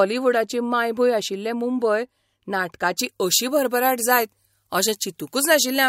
बॉलिवूडाची मायभूंय आशिल्ले मुंबय नाटकाची अशी भरभराट जायत अशें चिंतूंकच नाशिल्लें